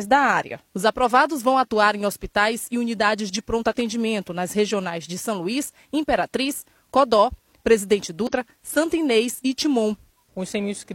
da área. Os aprovados vão atuar em hospitais e unidades de pronto atendimento nas regionais de São Luís, Imperatriz, Codó, Presidente Dutra, Santa Inês e Timon. Com os 100 mil